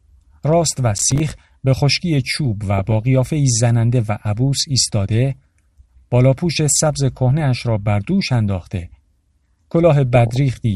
راست و سیخ به خشکی چوب و با قیافه زننده و عبوس ایستاده بالاپوش سبز کهنه اش را بر دوش انداخته کلاه بدریختی